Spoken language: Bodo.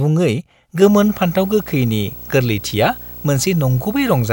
आबुङै गोमोन फानथाव गोखैनि गोरलैथिया मोनसे नंगुबै